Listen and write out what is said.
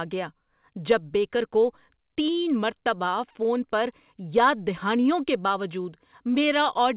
گیا جب بیکر کو تین مرتبہ فون پر یاد دہانیوں کے باوجود میرا